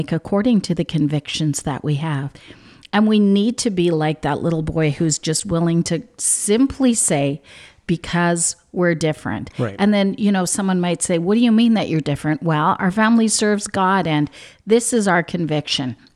according to the convictions that we have. And we need to be like that little boy who's just willing to simply say, because we're different. Right. And then, you know, someone might say, What do you mean that you're different? Well, our family serves God, and this is our conviction.